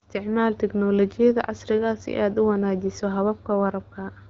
Isticmaal tignoolajiyada casriga ah si aad u wanaajiso hababka waraabka.